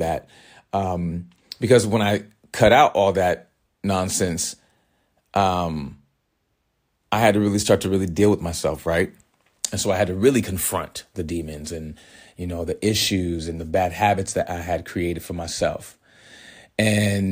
that, um, because when I cut out all that nonsense, um, I had to really start to really deal with myself, right? And so I had to really confront the demons and you know, the issues and the bad habits that I had created for myself. And